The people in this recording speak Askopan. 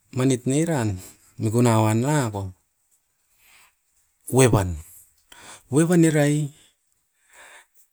manit neiran mikuna wan nangako, ueban, ueban era ai,